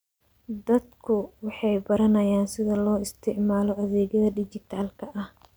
Dadku waxay baranayaan sida loo isticmaalo adeegyada dhijitaalka ah.